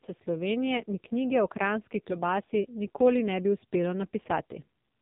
Slovenije mi knjige o kranjski klobasi nikoli ne bi uspelo napisati.